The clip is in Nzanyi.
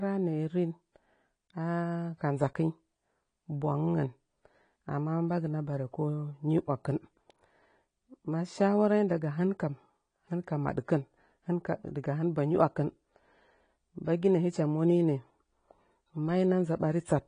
nə rin ka makɨnyi bwangəgən amma mbagɨ barə ko nyiuwakɨnma shawarai ndaga wɨh kam hɨn ka maɗkɨn hɨn daga hɨn ba nyi wakɨn naginɗ hɨch monɨnɗ maina nza bari tsappi